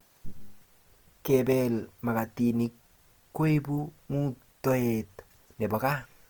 Kepel makatinik koipu ngutoet nebo kaa